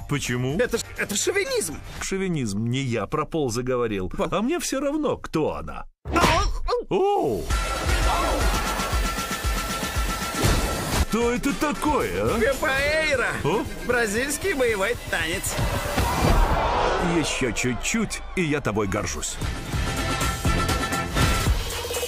Почему? Это это шовинизм. шовинизм? Не я про пол заговорил. Понял. А мне все равно, кто она. Что это такое, а? Ура! О? Бразильский боевой танец. Еще чуть-чуть, и я тобой горжусь.